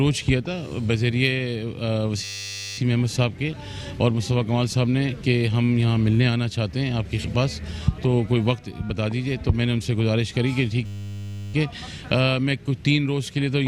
approach کیا تھا بذریعے وسیم احمد صاحب کے اور مصطفیٰ کمال صاحب نے کہ ہم یہاں ملنے آنا چاہتے ہیں آپ کے پاس تو کوئی وقت بتا دیجئے تو میں نے ان سے گزارش کری کہ ٹھیک ہے میں کچھ تین روز کے لیے تو